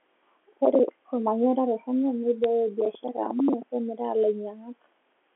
Ore olmanyara toronok neibooyo biashara amu kemiraa lainyang'ak.